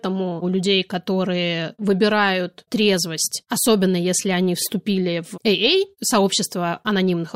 у людей, которые выбирают трезвость, особенно если они вступили в AA, а а, сообщество анонимных